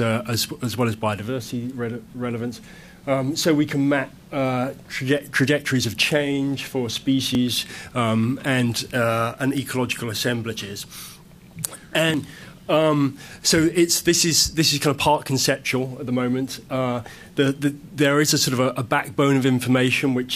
uh, as, as, well as biodiversity re relevance. Um, so we can map uh, traje trajectories of change for species um, and, uh, and ecological assemblages. And um, so it's this is this is kind of part conceptual at the moment. Uh, the, the, there is a sort of a, a, backbone of information which